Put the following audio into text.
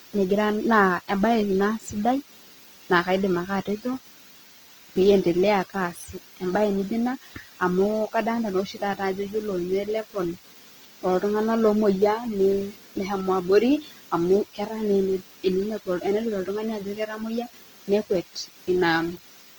egira naa embae ina sidai nakaidim ake atejo peendelea ake aas embae naijo ina amu kadolita naa taata oshi iyiolo ninye level ooltung'anak omwoyia neshomo abori amu etaa naa enedol oltung'ani ajo ketamwoyia nekwet ine